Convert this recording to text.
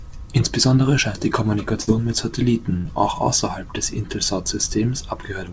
Insbesondere scheint die Kommunikation mit Satelliten, auch außerhalb des Intelsat-Systems, abgehört